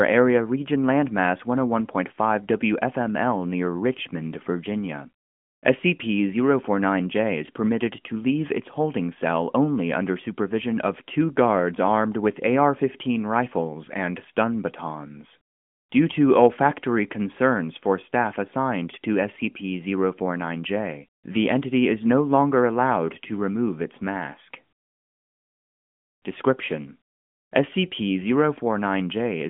Area Region Landmass 101.5 WFML near Richmond, Virginia. SCP-049-J is permitted to leave its holding cell only under supervision of two guards armed with AR-15 rifles and stun batons due to olfactory concerns for staff assigned to SCP-049-J. The entity is no longer allowed to remove its mask. Description SCP-049-J is